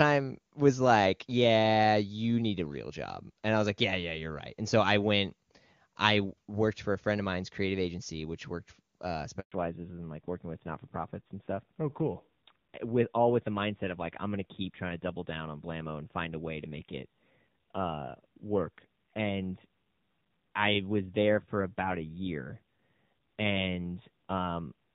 time was like, Yeah, you need a real job. And I was like, Yeah, yeah, you're right. And so I went I worked for a friend of mine's creative agency, which worked uh, specializes in like working with not for profits and stuff. Oh, cool. With all with the mindset of like I'm gonna keep trying to double down on Blammo and find a way to make it uh, work. And I was there for about a year, and um,